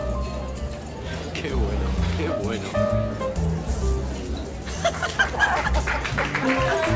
¡Qué bueno, qué bueno!